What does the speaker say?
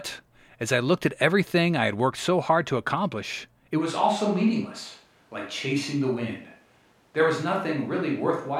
as I looked at everything I had worked so hard to accomplish, it was also meaningless, like chasing the wind. There was nothing really worthwhile